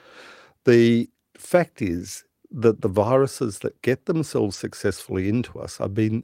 The fact is, that the viruses that get themselves successfully into us have been,